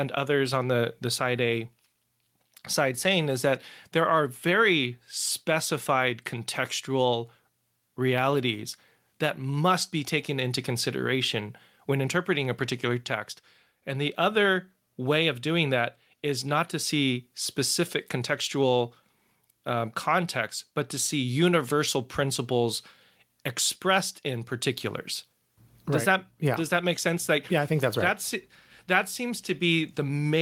others on the, the side A side saying is that there are very specified contextual realities that must be taken into consideration when interpreting a particular text. And the other way of doing that is not to see specific contextual um, context, but to see universal principles expressed in particulars. Does that yeah. does that make sense? Like yeah, I think that's right. That's that seems to be the